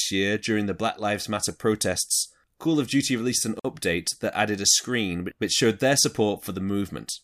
this year, during the Black Lives Matter protests, Call of Duty released an update that added a screen which showed their support for the movement.